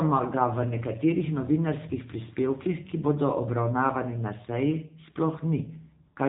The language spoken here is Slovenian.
ga v nekaterih novinarskih prispevkih, ki bodo obravnavani na seji, sploh ni, kar